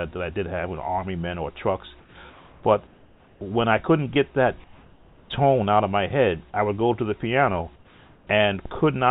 that, that I did have with army men or trucks. But when I couldn't get that tone out of my head, I would go to the piano and could not